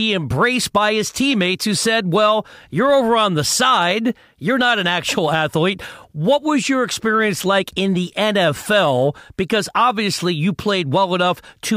be embraced by his teammates who said, Well, you're over on the side. You're not an actual athlete. What was your experience like in the NFL? Because obviously you played well enough to